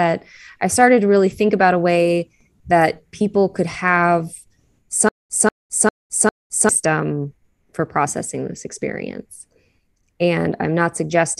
that I started to really think about a way that people could have some system for processing this experience. And I'm not suggesting